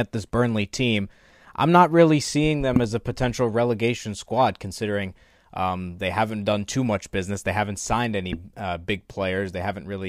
at this Burnley team. I'm not really seeing them as a potential relegation squad, considering um, they haven't done too much business. They haven't signed any uh, big players. They haven't really